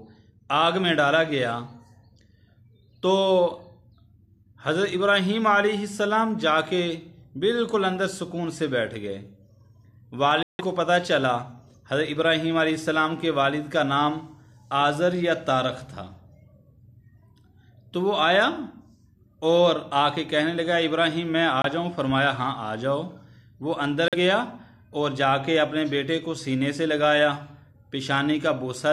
आग में डाला गया तो हज़रत इब्राहीम आसमाम जाके बिल्कुल अंदर सुकून से बैठ गए वालिद को पता चला हज़रत इब्राहीम आसमाम के वालिद का नाम आज़र या तारक था तो वो आया और आके कहने लगा इब्राहिम मैं आ जाऊँ फरमाया हाँ आ जाओ वो अंदर गया اور جا کے اپنے بیٹے کو سینے سے لگایا پشانی کا بوسہ